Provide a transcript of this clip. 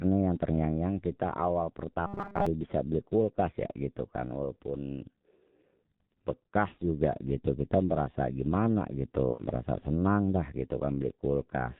nih yang terngiang ngiyang kita awal pertama kali bisa beli kulkas ya gitu kan walaupun bekas juga gitu kita merasa gimana gitu merasa senang dah gitu kan beli kulkas